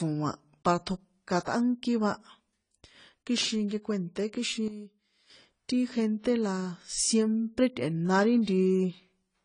xro̱a̱n, para ṭjoka tꞌánkí va, kixin nkekuènṭé kixin, ti gente la, siempre tꞌe̱na ri ntiii,